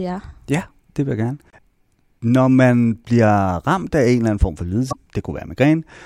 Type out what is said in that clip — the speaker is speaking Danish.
er? Ja, det vil jeg gerne. Når man bliver ramt af en eller anden form for lidelse, det kunne være migræne,